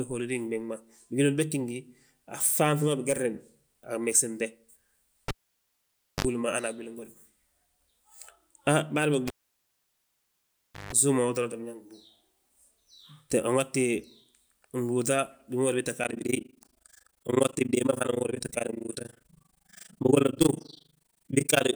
holirni fnɓigi ma. Biginooni bég gi ngi a fŧafi ma bigerini, a fmegsinte, fngúuli ma hana gwilin gudi ma, han bân bóg Súm wo toorat biñaŋ fnbúŋ, te wi ŋati gbúuta bigi ma húrin yaa bii tta gaadi bidéey, ŋati bidée ma húrin yaa bii tta ggaadi gbúuta. Bigolla tów bii tta gaadi